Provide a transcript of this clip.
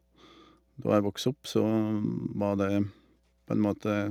Da jeg vokste opp, så var det på en måte...